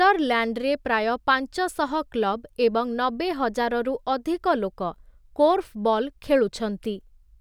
ନେଦରଲ୍ୟାଣ୍ଡରେ ପ୍ରାୟ ପାଞ୍ଚ ଶହ କ୍ଲବ ଏବଂ ନବେ ହଜାର ରୁ ଅଧିକ ଲୋକ କୋର୍ଫବଲ୍ ଖେଳୁଛନ୍ତି ।